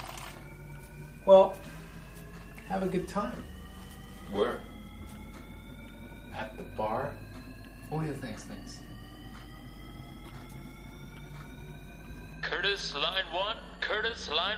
Well, have a good time. Where? At the bar. Oh yeah, thanks, thanks. Curtis, line one. Curtis, line